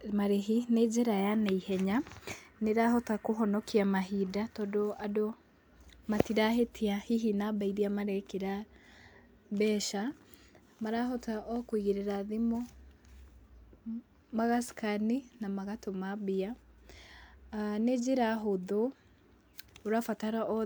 marĩhi nĩ njĩra ya na ihenya, nĩĩrahota kũhonokia mahinda tondũ, andũ matirahĩtia hihi namba irĩa marekĩra mbeca, marahota o kũigĩrĩra thimũ, maga scan na magatũma mbia. Aah nĩ njĩra hũthũ ũrabatara o